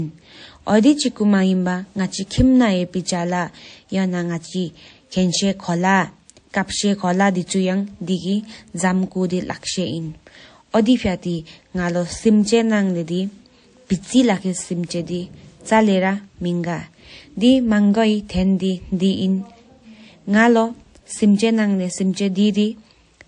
ཨོ་དི་ ཕྱ་མཐོའོ་ང་ལོ་སེམས་ཅེད་ནང་སྟོང་པོ་ཕི་ཕྱི་ལབ་མཁན་སེམས་ཅན་དི་ཕ་ལོ་ཆལེ་ཡ་ར་མི་ང་བག་ཆེན་ཁྭང་བྱས་འཚུགས་ནེ་བསྡེར་ན་ཁེ་ཧེ་ཆི་ཁེ་ཧེ་ཆི་ཁོ་ལ་ཨ་ཁས་དང་ཆི་ལེག་ལབ་ཐོམས་དགོངས་རྗེས་ཤས་ཨིན།